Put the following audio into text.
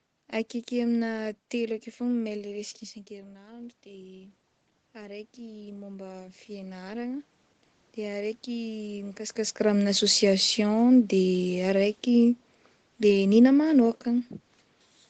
Akeke amina telo akeo fogna mail raisiko isan-kerinandro, araiky momba fiagnarana, de araiky mikasikasiky raha amina association de araiky ny- negna manokana.